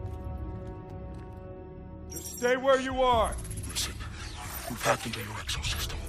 Just stay where you are. Listen, we've hacked into your exosystem.